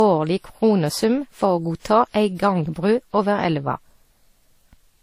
årlig kronesum for å godta ei gangbru over elva.